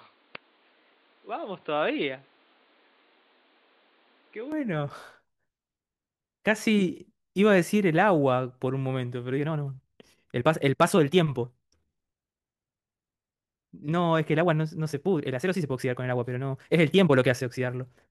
Vamos todavía. ¡Qué bueno! Casi iba a decir el agua por un momento, pero digo, no, no. El pas- el paso del tiempo. No, es que el agua no, s- no se pudre. El acero sí se puede oxidar con el agua, pero no. Es el tiempo lo que hace oxidarlo.